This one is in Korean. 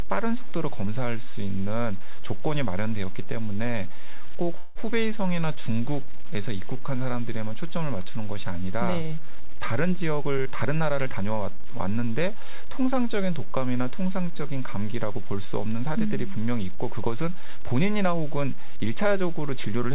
빠른 속도로 검사할 수 있는 조건이 마련되었기 때문에 꼭 후베이성이나 중국 에서 입국한 사람들에만 초점을 맞추는 것이 아니라 네. 다른 지역을 다른 나라를 다녀왔는데 통상적인 독감이나 통상적인 감기라고 볼 수 없는 사례들이 음. 분명히 있고 그것은 본인이나 혹은 일차적으로 진료를